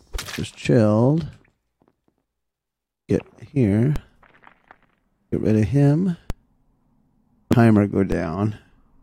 There's chilled. Get here. Get rid of him. Let timer go down.